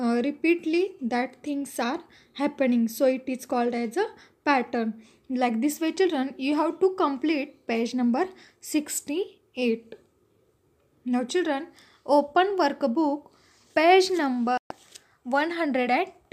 uh, repeatedly that things are happening so it is called as a pattern like this way children you have to complete page number 68 now children open workbook page number 112